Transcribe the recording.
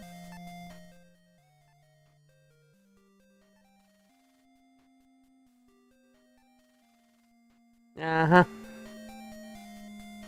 Uh-huh.